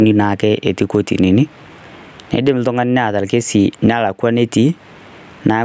ketaa ntaoni natii kotini nidim oltung'ani lotaa orkesi nelakua enetii neeku